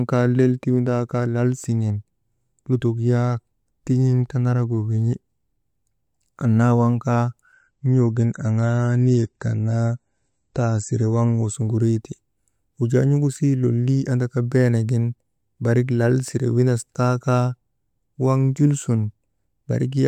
kaa lel ti windaa kaa lal siŋen lutok yaak tin̰iŋ tanaragu win̰i. Annaa waŋ kaa n̰ugin aŋaa niyek kann naa tasire waŋ wusuŋuriiti. Wujaa n̰ugu sii lollii andaka beenagin barik lal sire windas taakaa, waŋ jul sun barik